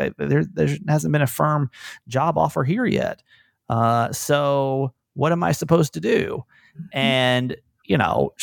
I, there, there hasn't been a firm job offer here yet. Uh, so what am I supposed to do? Mm-hmm. And, you know,